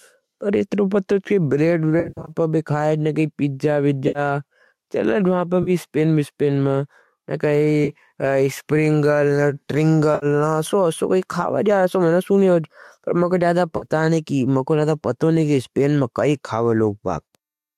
पर इतने पताशों, बिरेड ब्रेड भापभी खाये, नके पिजा विज्जा चले थो भापभी फीन मी फीन में। न काई असो असो कहीं खावाजा, असो मैंने सूनी होवज। मैंको ज़्यादा पता नहीं कि मैंको ज़्यादा पतो नहीं कि स्पेन मैं कहीं खावाजा लोग पाग।